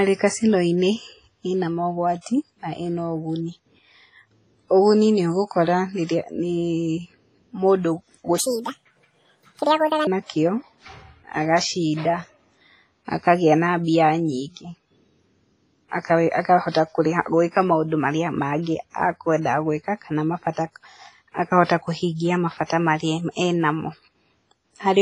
kacino-inĩ, ĩna mogwati na ĩna ũguni, ũguni nĩũgũkora nĩ mũndũ gũcinda, kĩrĩa ũgũthaga na kĩo, agacinda, akagĩa na mbia nyingĩ, aka akahota gwĩka maũndũ marĩa mangĩ akwendaga gwĩka kana mabata akahota kũhingia mabata marĩa ena mo, harĩ